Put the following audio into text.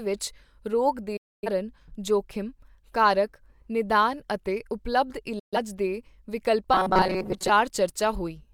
ਵਿੱਚ ਰੋਗ ਦੇ ਕਾਰਨ, ਜੋਖ਼ਿਮ, ਕਾਰਕ, ਨਿਦਾਨ ਅਤੇ ਉਪਲਬਧ ਇਲਾਜ ਦੇ ਵਿਕਲਪਾਂ ਬਾਰੇ ਵਿਚਾਰ ਚਰਚਾ ਹੋਈ।